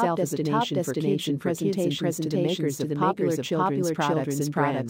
itself as a top destination for kids in presentations to the makers of popular children's products